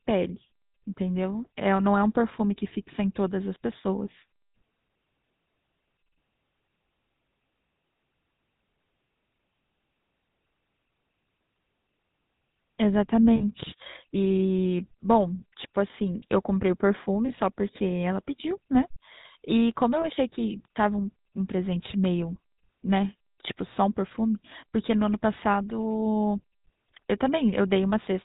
pele, entendeu? É, não é um perfume que fixa em todas as pessoas. Exatamente. E, bom, tipo assim, eu comprei o perfume só porque ela pediu, né? E como eu achei que tava um, um presente meio, né? Tipo, só um perfume, porque no ano passado Eu também, eu dei uma